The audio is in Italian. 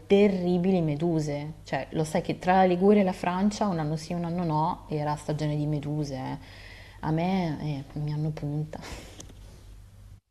terribili meduse. Cioè, lo sai che tra la Liguria e la Francia, un anno sì, un anno no, era stagione di meduse. eh. A me eh, mi hanno punta.